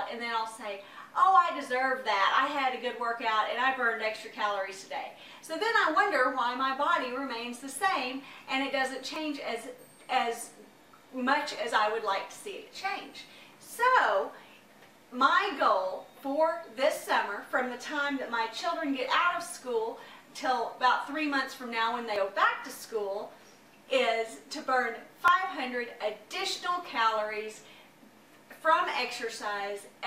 and then I'll say, oh, I deserve that. I had a good workout and I burned extra calories today. So then I wonder why my body remains the same and it doesn't change as, as much as I would like to see it change. So my goal for this summer, from the time that my children get out of school till about three months from now when they go back to school, is to burn 500 additional calories from exercise